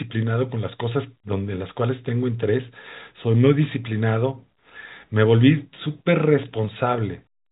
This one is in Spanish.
disciplinado con las cosas donde las cuales tengo interés. Soy muy disciplinado, me volví súper responsable,